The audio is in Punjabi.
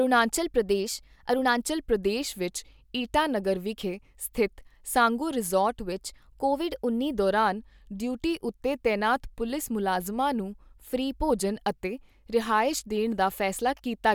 ਅਰੁਣਾਚਲ ਪ੍ਰਦੇਸ਼ - ਅਰੁਣਾਚਲ ਪ੍ਰਦੇਸ਼ ਵਿੱਚ ਈਟਾਨਗਰ ਵਿਖੇ ਸਥਿਤ ਸਾਂਗੋ ਰਿਜ਼ੌਰਟ ਵਿੱਚ ਕੋਵਿਡ ਉੱਨੀ ਦੌਰਾਨ ਡਿਊਟੀ ਉੱਤੇ ਤਾਇਨਾਤ ਪੁਲਿਸ ਮੁਲਾਜ਼ਮਾਂ ਨੂੰ ਫ੍ਰੀ ਭੋਜਨ ਅਤੇ ਰਿਹਾਇਸ਼ ਦੇਣ ਦਾ ਫੈਸਲਾ ਕੀਤਾ